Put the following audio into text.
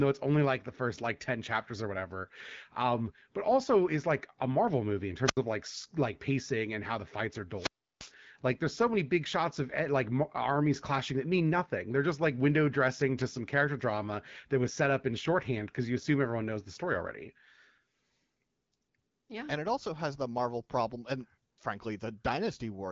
though it's only like the first like ten chapters or whatever. Um, but also is like a Marvel movie in terms of like like pacing and how the fights are doled Like there's so many big shots of eh, like armies clashing that mean nothing. They're just like window dressing to some character drama that was set up in shorthand because you assume everyone knows the story already. Yeah, and it also has the Marvel problem and frankly the Dynasty